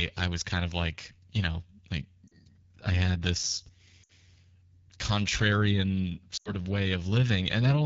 I was kind of like, you know, like I had this contrarian sort of way of living and that only